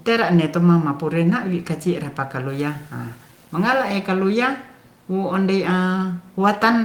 tera'ne tomama pure'na wi'kaci rapakaluya a mangala'e kaluya wuondei'a watanren